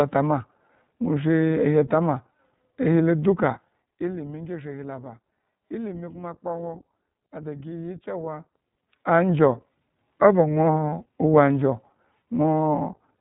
ta ma, nwo shri ahe lota ma, ahi duka ilimi ngi ashri hi lo aba, ilimi kuma kpahwo ada gi cewa, anjh, o ba nwo owu anjho nwoo